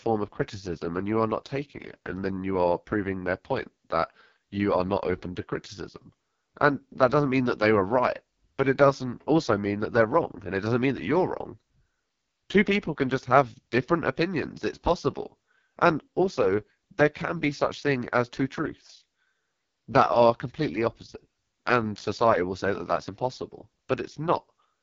form of criticism and you are not taking it. And then you are proving their point that you are not open to criticism. And that doesn't mean that they were right, but it doesn't also mean that they're wrong, and it doesn't mean that you're wrong. Two people can just have different opinions, it's possible. And also, there can be such thing as two truths that are completely opposite. And society will say that that's impossible, but it's not